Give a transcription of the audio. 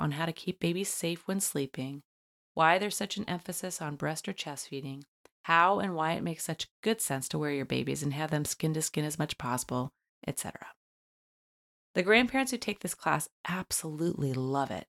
on how to keep babies safe when sleeping, why there's such an emphasis on breast or chest feeding, how and why it makes such good sense to wear your babies and have them skin to skin as much possible, etc. The grandparents who take this class absolutely love it.